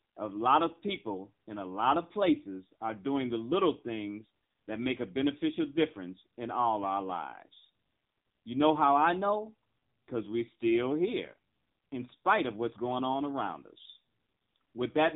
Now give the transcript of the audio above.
a lot of people in a lot of places are doing the little things that make a beneficial difference in all our lives. You know how I know? Because we're still here, in spite of what's going on around us. What that